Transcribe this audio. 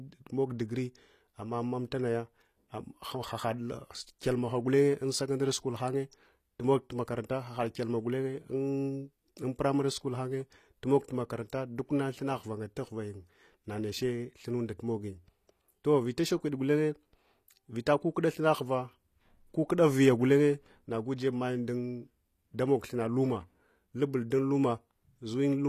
muktu degree amma manita naya, ahaɗ kyalma gulenye un-secondary school haye tumok makaranta hanad kyalma gullenya un primary school hanye tumog makaranta duna unlunna ura ngannye tuhuvagen naneche thunnuma tumugugen toh vitashakwide gulenye vita kukuɗa thunna ghuva kukuɗa viya gulenye nagu jebmayin din ɗamok thunna luma, lubul ɗun huma zuyun